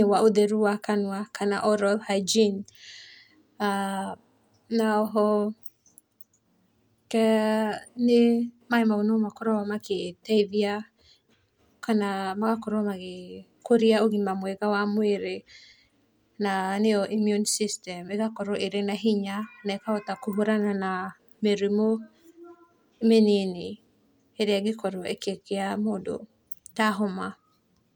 wa ũtheru wa kanua kana oral hygiene, na oho maĩ nĩ mau nĩmakoragwo magĩteithia kana magakorwo magĩkũria ũgima mwega wa mwĩrĩ na nĩyo immune system, ĩgakorwo ĩrĩ na hinya na ĩkahota kũhũrana na mĩrimũ mĩnini ĩrĩa ĩngĩkorwo ĩkĩgĩa mũndũ, ta homa.